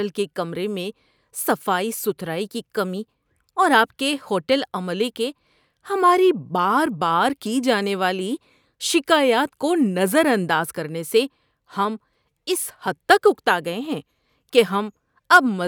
کے کمرے میں صفائی ستھرائی کی کمی اور آپ کے ہوٹل عملے کے ہماری بار بار کی جانے والی شکایات کو نظر انداز کرنے سے ہم اس حد تک اکتا گئے ہیں کہ ہم اب